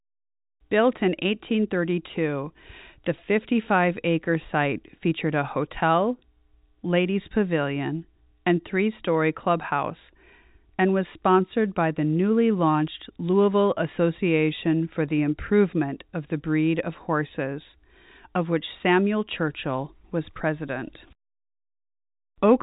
Built in 1832, the 55 acre site featured a hotel, ladies' pavilion, and three story clubhouse, and was sponsored by the newly launched Louisville Association for the Improvement of the Breed of Horses, of which Samuel Churchill was president.